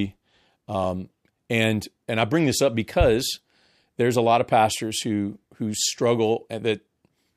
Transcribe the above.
um, and and I bring this up because there's a lot of pastors who who struggle that